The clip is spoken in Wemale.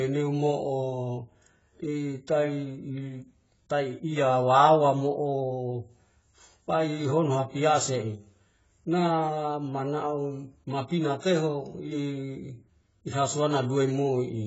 gueneu mo'o i tai ilik tai iya wawa mo'o. pai hono hapiyase'e na mana'u mapina keho i i hauswana duwe moi'i